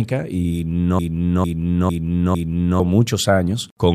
y no muchos años con